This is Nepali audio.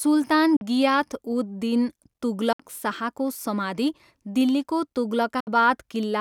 सुल्तान गियाथ उद दिन तुगलक शाहको समाधि दिल्लीको तुगलकाबाद किल्ला,